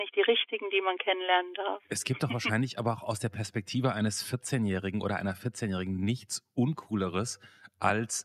nicht die richtigen, die man kennenlernen darf. Es gibt doch wahrscheinlich aber auch aus der Perspektive eines 14-Jährigen oder einer 14-Jährigen nichts Uncooleres, als